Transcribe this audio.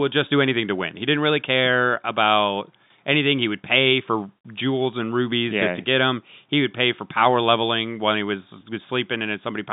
will just do anything to win. He didn't really care about anything. He would pay for jewels and rubies yeah. just to get them. He would pay for power leveling when he was, was sleeping and somebody